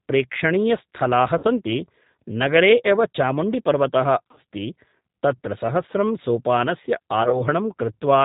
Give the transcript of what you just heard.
प्रेक्षणीयस्थलाः सन्ति नगरे एव चामुण्डिपर्वतः अस्ति तत्र सहस्रं सोपानस्य आरोहणं कृत्वा